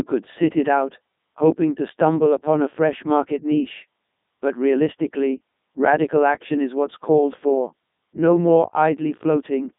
could sit it out, hoping to stumble upon a fresh market niche, but realistically, Radical action is what's called for. No more idly floating,